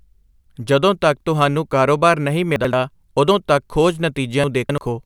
ਜਦੋਂ ਤੱਕ ਤੁਹਾਨੂੰ ਕਾਰੋਬਾਰ ਨਹੀਂ ਮਿਲਦਾ, ਉਦੋਂ ਤੱਕ ਖੋਜ ਨਤੀਜਿਆਂ ਨੂੰ ਦੇਖੋ।